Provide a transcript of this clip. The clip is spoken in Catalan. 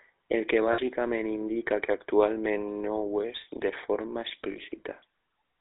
El que bàsicament indica que actualment no ho és de forma explícita.